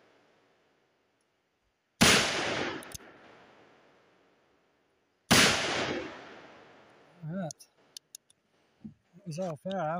is